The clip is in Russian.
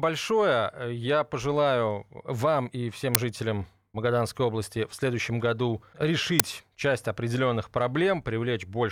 большое. Я пожелаю вам и всем жителям Магаданской области в следующем году решить часть определенных проблем, привлечь больше